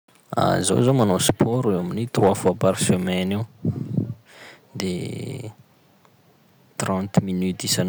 Zaho zao manao sport eo amin'ny trois fois par semaine eo, de trente minutes isany-